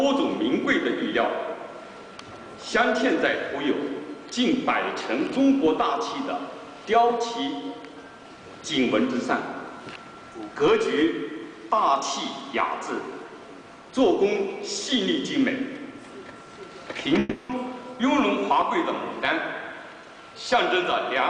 多种名贵的玉料。镶嵌在涂有近百层中国大气的雕漆锦纹之上，格局大气雅致，做工细腻精美。瓶雍容华贵的牡丹，象征着两